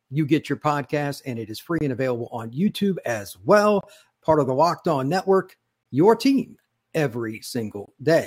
you get your podcast, and it is free and available on YouTube as well, part of the Locked On Network, your team every single day.